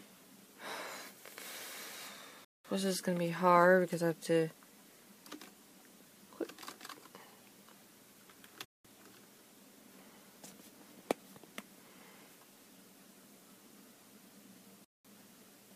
This is gonna be hard because I have to.